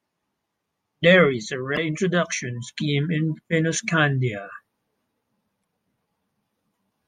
There is a re-introduction scheme in Fennoscandia.